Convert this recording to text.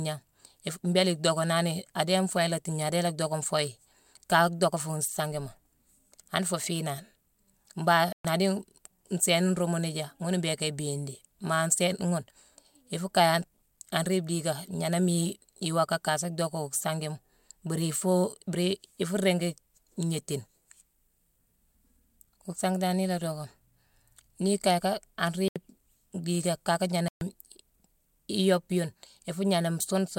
ifu-mbéélé idhocka na ni; adéé nfuye nlhaa tiigné, adéé la dhocka nfuye ka dhocka fu sangima. An foo fiinane, mbaagh ndari-nsééne nruumo ni ja, ghuna mbhiiké ibindi. Maa nsééne ghune, ifu kaye an riibe diika gnéénami iwaaka ka sa dhocka wuu sangima mburi ifuu-biri-nfu ringi gnéétine. Wuu sangi dan ni la dhocka ghi, ni kaye ka an riibe diika ka gnééname iwoobe yune, ifu gnééname suun-sune